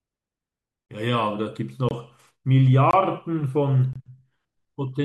Ja, ja, aber da gibt es noch Milliarden von